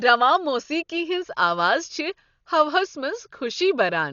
رواں موٗسیٖقی ہٕنٛز آواز چھےٚ ہوہس منٛز خۄشی بران۔